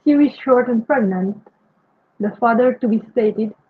"Sue is short and pregnant", the father-to-be stated,